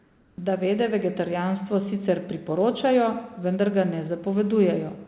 da Vede vegetarijanstvo sicer priporočajo, vendar ga ne zapovedujejo.